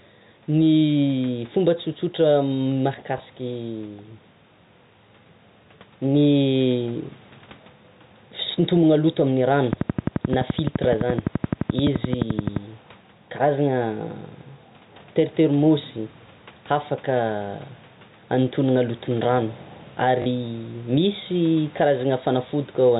Ny fomba tsotsotra mikasiky ny fisintomana loto amin'ny rano, na filtre zany izy karazana ter- termôsy hafaka hanintonana loton-drano ary misy karazana fanafody koa ao